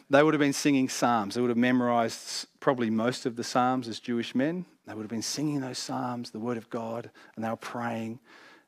They would have been singing psalms. They would have memorized probably most of the psalms as Jewish men. They would have been singing those psalms, the word of God, and they were praying.